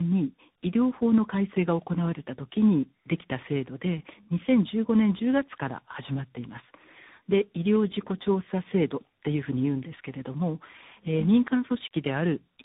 に医療法の改正が行われた時にできた制度で2015年10月から始まっています。で医療事故調査制度っていうふうに言うんですけれども、えー、民間組織である医